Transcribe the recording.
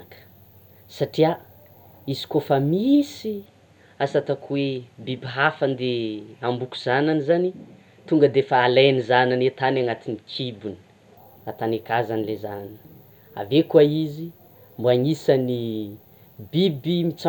satria izy koa fa misy asa ataoko hoe biby hafa andeha amboko zanany zany tonga defa alainy zanany atany anatin'ny kibony, atany akà zany le zanany; ave koa izy biby